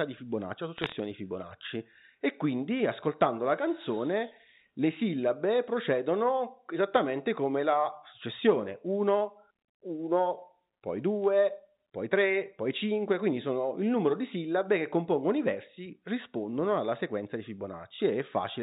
di Fibonacci, la successione di Fibonacci. E quindi, ascoltando la canzone, le sillabe procedono esattamente come la successione. 1, 1, poi 2, poi 3, poi 5, quindi sono il numero di sillabe che compongono i versi rispondono alla sequenza di Fibonacci e è facile,